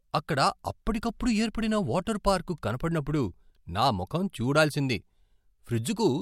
అక్కడ అప్పటికప్పుడు ఏర్పడిన వాటర్ పార్కు కనబడినప్పుడు నా ముఖం చూడాల్సింది. ఫ్రిజ్కు